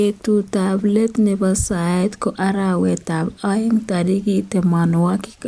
Betut ab let nebo saet ko arawet ab aeng tarik tamanwakik